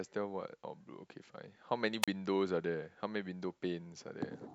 still what or blue okay fine how many windows are there how many window panes are there